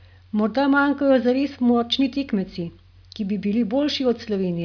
Morda manjkajo zares močni tekmeci, ki bi bili boljši od Slovenije?